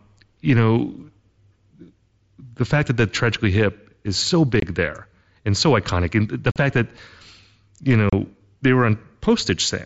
you know, the fact that the tragically hip is so big there and so iconic, and the fact that you know they were on postage